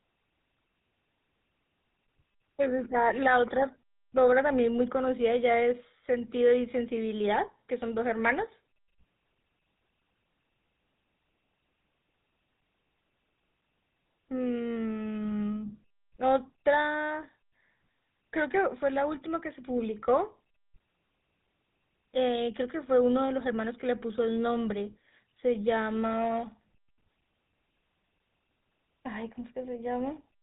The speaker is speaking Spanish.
pues está la otra obra también muy conocida ya es Sentido y Sensibilidad, que son dos hermanas. Mm, otra, creo que fue la última que se publicó. Eh, creo que fue uno de los hermanos que le puso el nombre. Se llama. Ay, ¿cómo es que se llama?